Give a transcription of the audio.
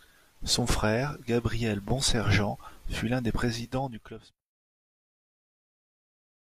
Son frère, Gabriel Bonsergent, fut l'un des présidents du club sportif Lorient-Sports.